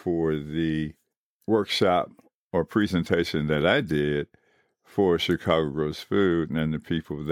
for the workshop or presentation that I did for Chicago Grows Food and the people